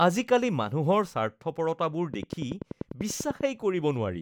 আজিকালি মানুহৰ স্বাৰ্থপৰতাবোৰ দেখি বিশ্বাসেই কৰিব নোৱাৰি